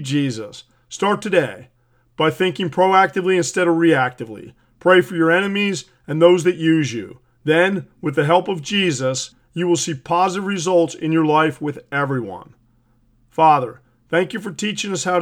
Jesus. Start today by thinking proactively instead of reactively. Pray for your enemies and those that use you. Then, with the help of Jesus, you will see positive results in your life with everyone. Father, thank you for teaching us how to